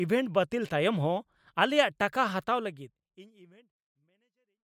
event ᱵᱟᱹᱛᱤᱞ ᱛᱟᱭᱚᱢ ᱦᱚᱸ ᱟᱞᱮᱭᱟᱜ ᱴᱟᱠᱟ ᱦᱟᱛᱟᱣ ᱞᱟᱹᱜᱤᱫ ᱤᱧ ᱤᱵᱷᱮᱱᱴ ᱢᱮᱱᱮᱡᱟᱨᱤᱧ